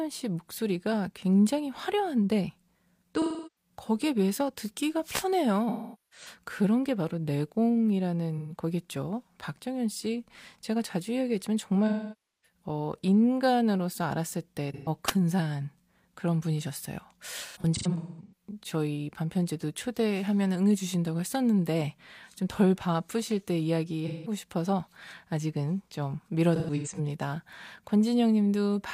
씨 목소리가 굉장히 화려한데 또 거기에 비해서 듣기가 편해요. 그런 게 바로 내공이라는 거겠죠. 박정현 씨, 제가 자주 이야기했지만 정말 어, 인간으로서 알았을 때더 근사한 그런 분이셨어요. 언제 한번 저희 반편지도 초대하면 응해주신다고 했었는데 좀 덜 바쁘실 때 이야기하고 싶어서 아직은 좀 미뤄두고 있습니다. 권진영 님도